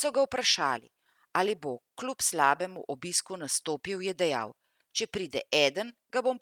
so ga vprašali, ali bo kljub slabemu obisku nastopil, je dejal: "Če pride eden, ga bom